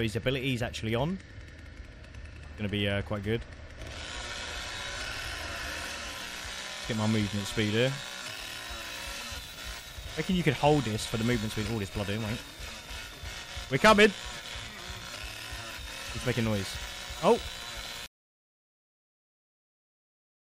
his ability is actually on. Going to be uh, quite good. Let's get my movement speed here. I reckon you could hold this for the movement speed. All oh, this blood in, wait. We're coming! He's making noise. Oh!